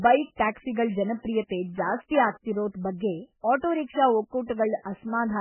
bike ಟ್ಯಾಕ್ಸಿಗಳ್ ಜನಪ್ರಿಯತೆ ಜಾಸ್ತಿ ಆಗ್ತಿರೋದ್ ಬಗ್ಗೆ ಆಟೋ ರಿಕ್ಷಾ ಒಕ್ಕೂಟಗಳ್ ಅಸ್ಮಾಧಾನ